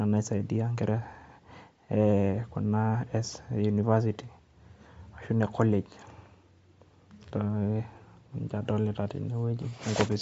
naisaidia inkera ee kuna e university ashu ine college, ninche adolta teneweuji inkofisini